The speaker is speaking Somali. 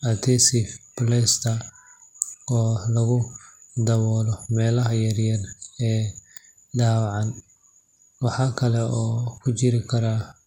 adhesive plasters oo lagu daboolo meelaha yaryar ee dhaawacan. Waxaa kale oo ku jiri kara